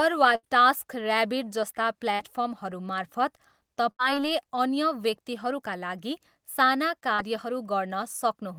वा टास्कऱ्याबिट जस्ता प्लेटफर्महरूमार्फत, तपाईँले अन्य व्यक्तिहरूका लागि साना कार्यहरू गर्न सक्नुहुन्छ।